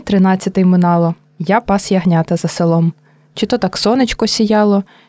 тринадцятий минало, я пас ягнята за селом. Чи то так сонечко сіяло,